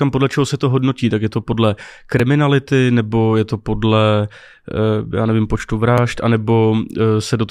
podle čeho se to hodnotí. Tak je to podle kriminality, nebo je to podle, já nevím, počtu vražd, anebo se do